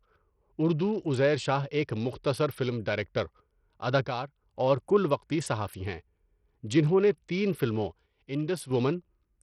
اردو عزیر شاہ ایک مختصر film director, اداکار اور کل وقتی صحافی ہیں، جنہوں نے تین فلموں انڈس وومن ،